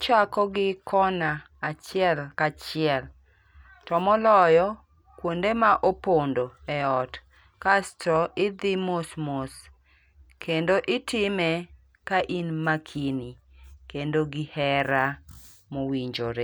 ochako gi kona achiel kachiel. To moloyo kuonde ma opondo e ot kasto idhi mos mos kendo itime ka in makini kendo gi hera mowinjore.